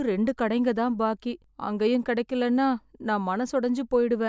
ரெண்டு கடைங்க தான் பாக்கி. அங்கேயும் கிடைக்கலன்னா நான் மனசொடஞ்சு போயிடுவேன்.